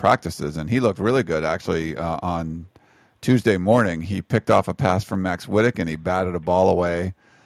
practices, and he looked really good actually uh, on Tuesday morning. He picked off a pass from Max Wittick, and he batted a ball away